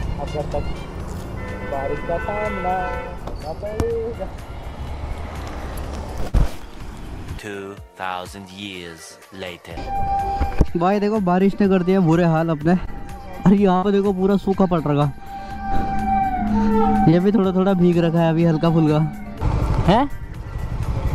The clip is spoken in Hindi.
भाई देखो बारिश ने कर दिया बुरे हाल अपने और यहाँ पे देखो पूरा सूखा पड़ रहा ये भी थोड़ा थोड़ा भीग रखा है अभी हल्का फुल्का हैं